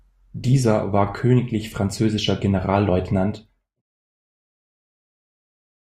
Dieser war königlich-französischer Generalleutnant und er wurde in einem Duell erstochen.